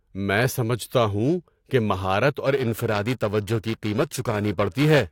میں سمجھتا ہوں کہ مہارت اور انفرادی توجہ کی قیمت چکانی پڑتی ہے۔